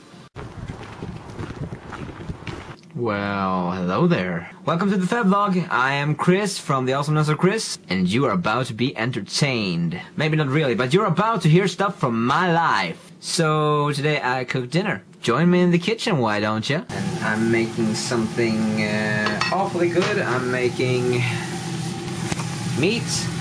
Well, hello there. Welcome to the Vlog. I am Chris from the Awesomeness of Chris, and you are about to be entertained. Maybe not really, but you're about to hear stuff from my life. So today I cooked dinner. Join me in the kitchen, why don't you? I'm making something uh, awfully good. I'm making meat